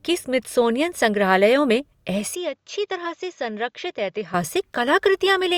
कि स्मिथसनियन संग्रहालयों में ऐसी अच्छी तरह से संरक्षित ऐतिहासिक कलाकृतियां